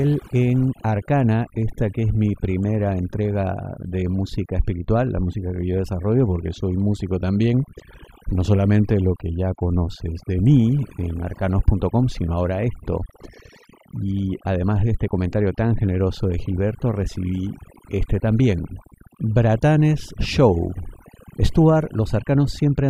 él? En Arcana, esta que es mi primera entrega de música espiritual, la música que yo desarrollo, porque soy músico también. No solamente lo que ya conoces de mí en arcanos.com, sino ahora esto. Y además de este comentario tan generoso de Gilberto, recibí este también. Bratanes Show, Stuart, los arcanos siempre